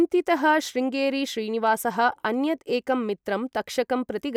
चिन्तितः शृंगेरी श्रीनिवासः अन्यद् एकं मित्रं तक्षकं प्रति